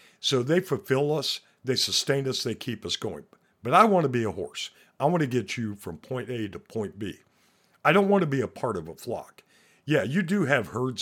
So they fulfill us, they sustain us, they keep us going. But I want to be a horse. I want to get you from point A to point B. I don't want to be a part of a flock. Yeah, you do have herds